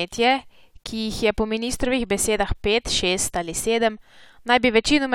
kmetje, ki jih je po ministrovih besedah pet, šest ali sedem, naj bi večinoma